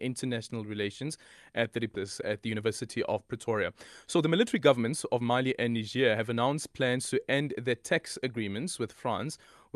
international relations at the Department Sciences at the University of Pretoria. So, the military governments of Mali and Niger have announced plans to end their tax agreements with France